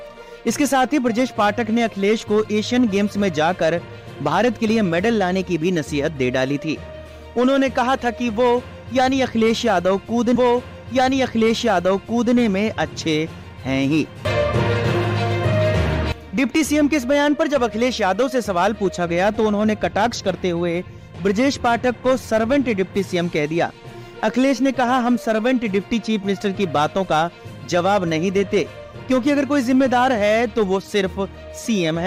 इसके साथ ही ब्रजेश पाठक ने अखिलेश को एशियन गेम्स में जाकर भारत के लिए मेडल लाने की भी नसीहत दे डाली थी उन्होंने कहा था कि वो यानी अखिलेश यादव कूदने में अच्छे हैं ही डिप्टी सीएम के इस बयान पर जब अखिलेश यादव से सवाल पूछा गया तो उन्होंने कटाक्ष करते हुए ब्रजेश पाठक को सर्वेंट डिप्टी सीएम कह दिया अखिलेश ने कहा हम सर्वेंट डिप्टी चीफ मिनिस्टर की बातों का जवाब नहीं देते क्योंकि अगर कोई जिम्मेदार है तो वो सिर्फ सीएम